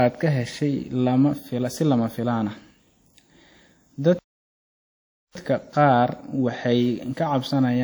aad ka heshay si lama filaan ah. Dadka qaar way ka cabsadaan